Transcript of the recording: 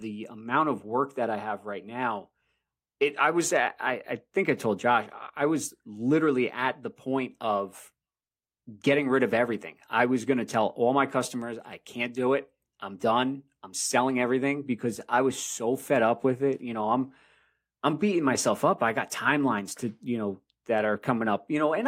the amount of work that I have right now, it I was at, I, I think I told Josh I was literally at the point of getting rid of everything. I was going to tell all my customers I can't do it. I'm done. I'm selling everything because I was so fed up with it. You know, I'm I'm beating myself up. I got timelines to, you know, that are coming up, you know, and